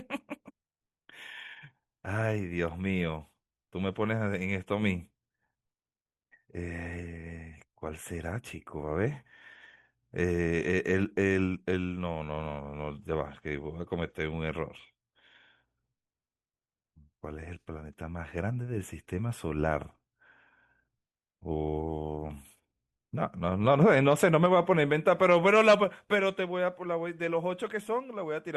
Ay, Dios mío, tú me pones en esto a mí. Eh, ¿cuál será, chico? A ver. Eh, e, el, el, el, no, no, no, no, no, ya va, que voy a cometer un error. ¿Cuál es el planeta más grande del sistema solar? o No, no, no, no, sé, no sé, no me voy a poner a inventar, pero, pero, la, pero te voy a, la voy- de los ocho que son, la voy a tirar